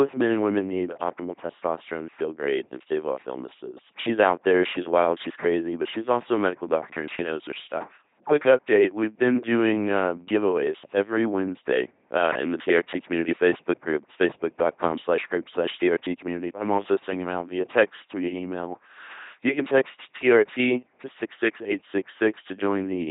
men and women need optimal testosterone to feel great and stave off illnesses. She's out there, she's wild, she's crazy, but she's also a medical doctor and she knows her stuff. Quick update we've been doing uh, giveaways every Wednesday uh, in the TRT community Facebook group. It's facebook.com slash group slash TRT community. I'm also sending them out via text, via email. You can text TRT to 66866 to join the